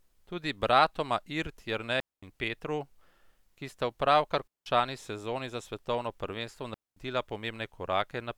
Tudi bratoma Irt, Jerneju in Petru, ki sta v pravkar končani sezoni za svetovno prvenstvo naredila pomembne korake